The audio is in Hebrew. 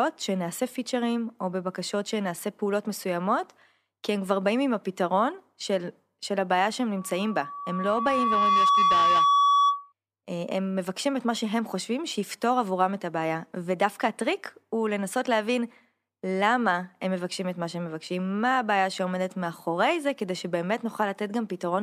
שנעשה פיצ'רים, או בבקשות שנעשה פעולות מסוימות, כי הם כבר באים עם הפתרון של, של הבעיה שהם נמצאים בה. הם לא באים ואומרים, יש לי בעיה, אה, הם מבקשים את מה שהם חושבים שיפתור עבורם את הבעיה, ודווקא הטריק הוא לנסות להבין למה הם מבקשים את מה שהם מבקשים, מה הבעיה שעומדת מאחורי זה, כדי שבאמת נוכל לתת גם פתרון